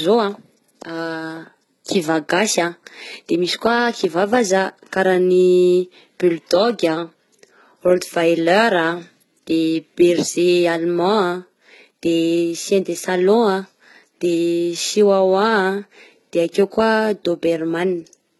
izao a: kivà gasy, de misy ko kivà vazaha karaha ny bulldog a, rottwiller a, de berger allemand a, de chien de salon a, de chihuahua, de ake koa doberman.